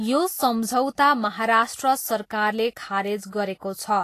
यो सम्झौता महाराष्ट्र सरकारले खारेज गरेको छ।